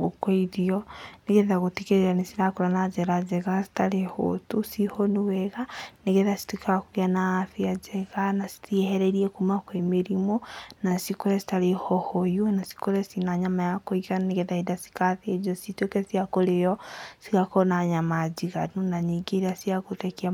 ngũkũ irio, nĩgetha gũtigĩrĩra nĩ cirakũra na njĩra njega citarĩ hotu ciĩ honu wega, nĩgetha cituĩke wa kũgĩa na afya njega na ciehererio kuma kwĩ mĩrimũ, na cikũre citarĩ hohoyu, na cikũre ciĩ na nyama ya kũigana, nĩgetha hĩndĩ ĩrĩa cigathĩnjwo cituĩke cia kũrĩo cigakorwo na nyama njiganu, na ningĩ iria cia kũrekia